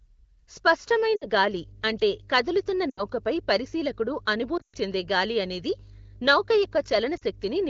స్పష్టమైన గాలి, అంటే కదులుతున్న నౌకపై పరిశీలకుడు అనుభూతి చెందే గాలి అనేది నౌక యొక్క చలన శక్తిని